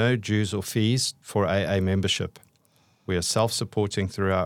no dues or fees for AA membership. We are self supporting through our